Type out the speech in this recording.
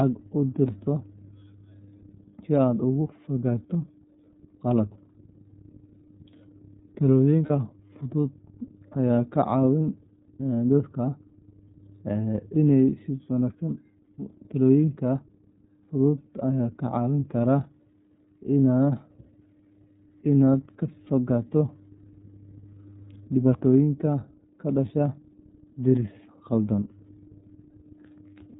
ugu dirto si aad uga fogaato qaladaad. Tallaabooyinkan fudud ayaa kaa caawin kara inaad ka fogaato dhibaatooyinka ka dhasha diris khaldan.